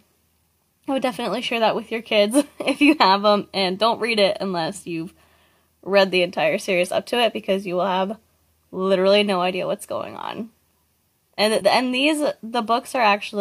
I would definitely share that with your kids if you have them, and don't read it unless you've read the entire series up to it because you will have literally no idea what's going on. And and these the books are actually